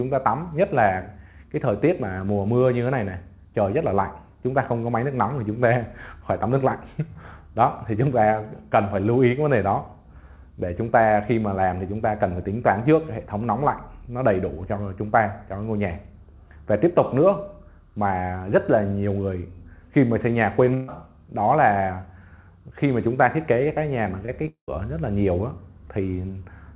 chúng ta tắm nhất là cái thời tiết mà mùa mưa như thế này này trời rất là lạnh chúng ta không có máy nước nóng thì chúng ta phải tắm nước lạnh đó thì chúng ta cần phải lưu ý cái vấn đề đó để chúng ta khi mà làm thì chúng ta cần phải tính toán trước hệ thống nóng lạnh nó đầy đủ cho chúng ta cho ngôi nhà và tiếp tục nữa mà rất là nhiều người khi mà xây nhà quên mất đó là khi mà chúng ta thiết kế cái nhà mà cái cái cửa rất là nhiều á thì